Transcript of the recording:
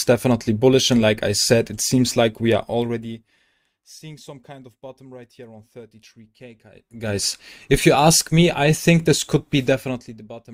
definitely bullish. And like I said, it seems like we are already seeing some kind of bottom right here on 33k guys if you ask me i think this could be definitely the bottom